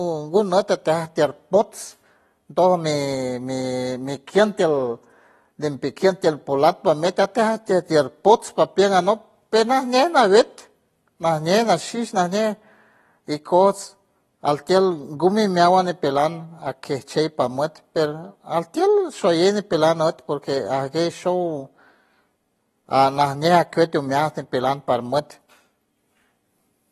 gun not atiaj tier pots doj mi- mi- mi kien tiel de pikien tiel pulat panüt ateaj tier pots papien anok pe najñe naweut najñe nashish najñe ikojts altiel gumi meawan ñipelan akiej chey pajmüt per altiel showalley ñipelan nut porque ajguey show anajñe a kuet omeajs ñipelan parmut.